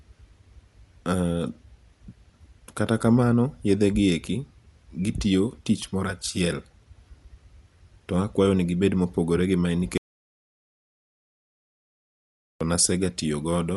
haa kata kamano yethegieki gitiyo tich moro achiel to akwayo ni gibed mopogore gi mae nikech nasegatiyogodo